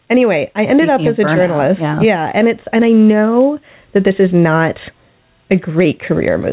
Anyway, I ended Speaking up as a journalist. Yeah. yeah. And it's, and I know that this is not a great career move